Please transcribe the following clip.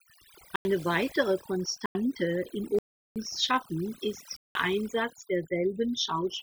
Eine weitere Konstante in Ozus Schaffen ist der Einsatz derselben Schauspieler